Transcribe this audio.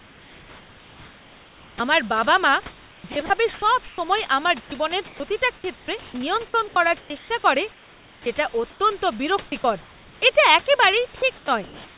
আমার বাবা মা যেভাবে সবসময় আমার জীবনের প্রতিটা ক্ষেত্রে নিয়ন্ত্রণ করার চেষ্টা করে, সেটা অত্যন্ত বিরক্তিকর। এটা একেবারেই ঠিক নয়।